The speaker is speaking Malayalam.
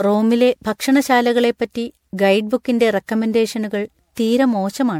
റോമിലെ ഭക്ഷണശാലകളെപ്പറ്റി ഗൈഡ്ബുക്കിന്‍റെ റെക്കമെൻഡേഷനുകൾ തീരെ മോശമാണ്.